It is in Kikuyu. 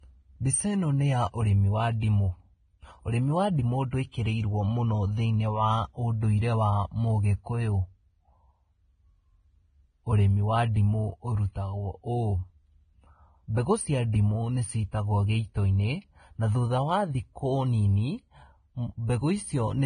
Mbica ĩno nĩya ũrĩmi wa ndimũ. Ũrĩmi wa ndimũ ndwĩkĩrĩirwo mũno thinĩ wa ũndũire wa mũgĩkũyũ. Ũrĩmi wa ndimũ ũrutagwo ũũ, mbegũ cia ndimũ nĩcitagwo gĩitoinĩ, na thutha wa thikũ nini, mbegũ icio